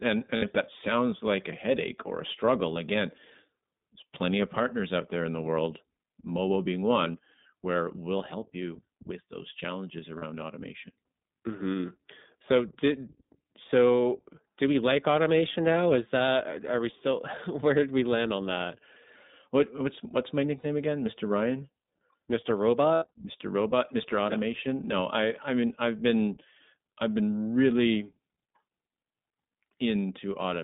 And and if that sounds like a headache or a struggle, again, there's plenty of partners out there in the world, MOWO being one, where we'll help you with those challenges around automation. Mm-hmm. So did so do we like automation now? Is that are we still where did we land on that? What what's what's my nickname again, Mr. Ryan? Mr. Robot, Mr. Robot, Mr. Automation. Yeah. No, I I mean I've been I've been really into